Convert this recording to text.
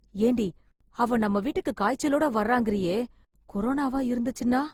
ஏண்டி, அவ நம்ம வீட்டுக்கு காய்ச்சலோட வர்றாங்கறீயே... கொரோனாவா இருந்துச்சுன்னா....